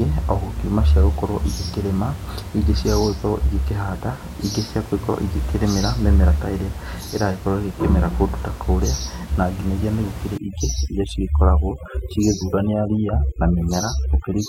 o gũkiũma cia gũkorwo igĩkĩrĩma, ingĩ ciagũkorwo igĩkĩhanda, ingĩ cia gũkorwo igĩkĩrĩmĩra mĩmera ta ĩrĩa ĩragĩkorwo ĩkĩmera kũndũ ta kũrĩa. Na nginagia nĩ gũkĩrĩ ingĩ iria cigĩkoragwo cigĩthurania ria na mĩmera gũkĩringana